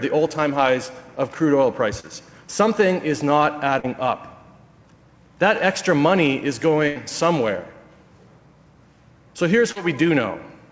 the all time highs of crude oil prices. Something is not adding up. That extra money is going somewhere. So here's what we do know.